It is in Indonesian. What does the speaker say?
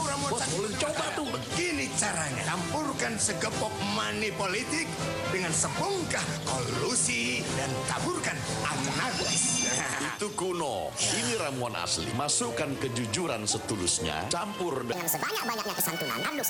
ramuan Bos, Boleh coba kada? tuh. Begini caranya. Campurkan segepok mani politik dengan sepungkah kolusi dan taburkan anarkis. Itu kuno. Ini ramuan asli. Masukkan kejujuran setulusnya, campur dengan sebanyak-banyaknya kesantunan, aduk